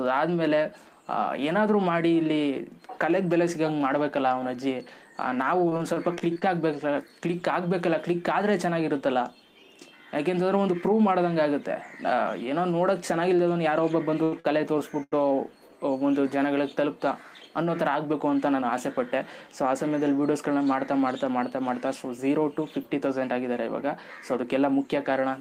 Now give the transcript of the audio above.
ಅದಾದಮೇಲೆ ಏನಾದರೂ ಮಾಡಿ ಇಲ್ಲಿ ಕಲೆಗೆ ಬೆಲೆ ಸಿಗಂಗೆ ಮಾಡಬೇಕಲ್ಲ ಅವನ ಅಜ್ಜಿ ನಾವು ಒಂದು ಸ್ವಲ್ಪ ಕ್ಲಿಕ್ ಆಗಬೇಕಲ್ಲ ಕ್ಲಿಕ್ ಆಗಬೇಕಲ್ಲ ಕ್ಲಿಕ್ ಆದರೆ ಚೆನ್ನಾಗಿರುತ್ತಲ್ಲ ಯಾಕೆಂತಂದ್ರೆ ಒಂದು ಪ್ರೂವ್ ಮಾಡ್ದಂಗೆ ಆಗುತ್ತೆ ಏನೋ ನೋಡೋಕ್ಕೆ ಅದನ್ನು ಯಾರೋ ಒಬ್ಬ ಬಂದು ಕಲೆ ತೋರಿಸ್ಬಿಟ್ಟು ಒಂದು ಜನಗಳಿಗೆ ತಲುಪ್ತಾ ಅನ್ನೋ ಥರ ಆಗಬೇಕು ಅಂತ ನಾನು ಆಸೆ ಪಟ್ಟೆ ಸೊ ಆ ಸಮಯದಲ್ಲಿ ವೀಡಿಯೋಸ್ಗಳನ್ನ ಮಾಡ್ತಾ ಮಾಡ್ತಾ ಮಾಡ್ತಾ ಮಾಡ್ತಾ so zero to fifty thousand ಆಗಿದ್ದಾರೆ ಇವಾಗ ಸೊ ಅದಕ್ಕೆಲ್ಲ ಮುಖ್ಯ ಕಾರಣ